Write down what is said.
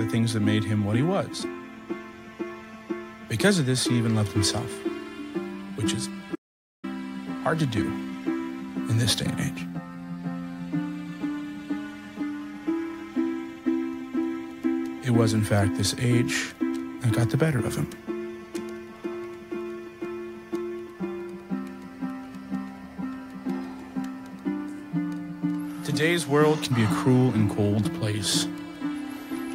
the things that made him what he was. Because of this, he even loved himself, which is hard to do in this day and age. It was, in fact, this age that got the better of him. Today's world can be a cruel and cold place.